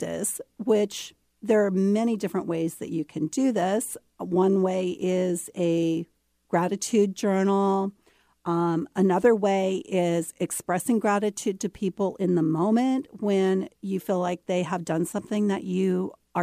which there are many different ways that you can do this. One way is a gratitude journal. Um, another way is expressing gratitude to people in the moment when you feel like they have done something that you are